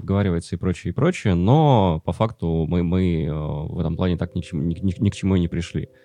обговаривается и прочее, и прочее, но по факту мы, мы э, в этом плане так ни, ни, ни, ни к чему и не пришли.